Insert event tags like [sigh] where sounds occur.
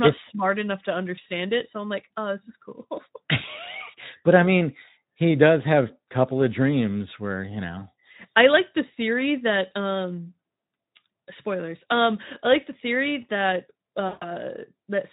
not it's, smart enough to understand it, so I'm like, oh, this is cool. [laughs] [laughs] but I mean, he does have a couple of dreams where you know. I like the theory that um, spoilers. Um, I like the theory that uh that